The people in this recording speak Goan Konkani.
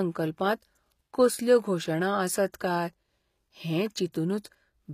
अर्थसंकल्पांत कसल्यो घोशणा आसत काय हें चिंतूनच